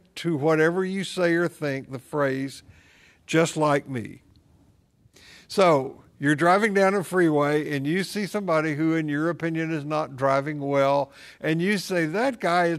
to whatever you say or think the phrase, just like me. So you're driving down a freeway and you see somebody who, in your opinion, is not driving well, and you say, that guy is